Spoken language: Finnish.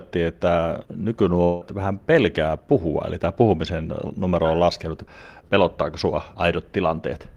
todettiin, että nykynuoret vähän pelkää puhua, eli tämä puhumisen numero on laskenut. Pelottaako sua aidot tilanteet?